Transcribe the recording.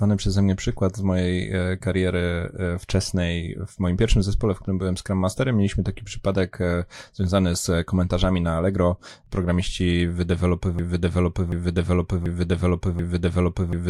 przeze mnie przykład z mojej e, kariery e, wczesnej. W moim pierwszym zespole, w którym byłem Scrum Masterem, mieliśmy taki przypadek związany z komentarzami na Allegro. Programiści wydevelopowali komentarzy.